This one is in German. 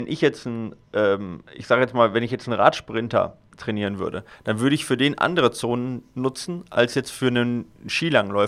ich jetzt ein, ähm, ich sage jetzt mal, wenn ich jetzt einen Radsprinter trainieren würde, dann würde ich für den andere Zonen nutzen als jetzt für einen Skilangläufer,